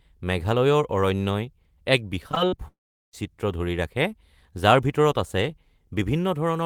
মেঘালয়ৰ অৰণ্যই এক বিশাল বৈচিত্ৰ্য ধৰি ৰাখে, যাৰ ভিতৰত আছে বিভিন্ন ধৰণৰ